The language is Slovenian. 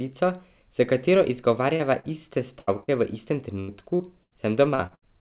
s katero izgovarjava iste stavke v istem trenutku, sem doma.